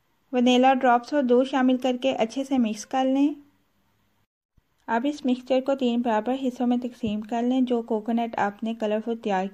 vanilla drops और दूध शामिल करके अच्छे से मिक्स कर लें अब इस मिक्सचर को तीन बराबर हिस्सों में तकसीम कर लें जो कोकोनट आपने कलरफुल तैयार